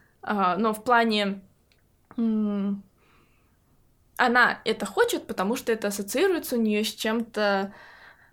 А, но в плане она это хочет, потому что это ассоциируется у нее с чем-то,